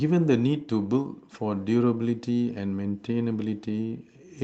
given the need to build for durability and maintainability